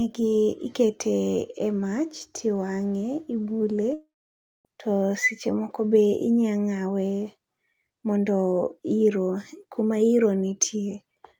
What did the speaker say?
gi ikete e mach tiwang'e. Ibule to eche moko be inya ng'awe mondo iro kuma iro nitie